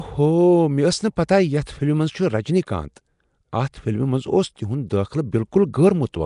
اوہو! مےٚ ٲس نہٕ پتاہ یتھ فِلمہِ منز چھٗ رجنی کانت ۔ اتھ فلمہ منٛز اوس تِہٗند دٲخلہٕ بِلكٗل غٲر متوقع۔